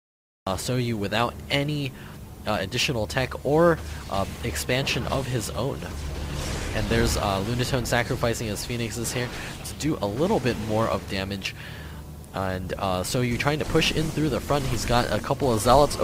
uh, Soyu without any uh, additional tech or uh, expansion of his own. And there's uh, Lunatone sacrificing his phoenixes here to do a little bit more of damage. And uh, so you're trying to push in through the front. He's got a couple of zealots